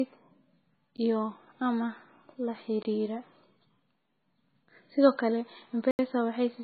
iyo amaah la xiriira. Sidoo kale, M-Pesa waxay